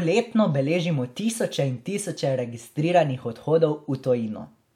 letno beležimo tisoče in tisoče registriranih odhodov v tujino.